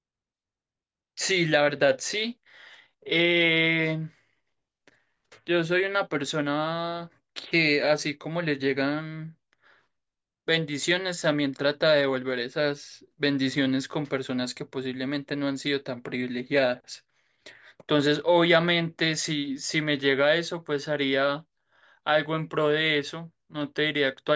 Sí, la verdad, sí. Eh, yo soy una persona que así como le llegan Bendiciones, también trata de devolver esas bendiciones con personas que posiblemente no han sido tan privilegiadas. Entonces, obviamente, si, si me llega eso, pues haría algo en pro de eso. No te diría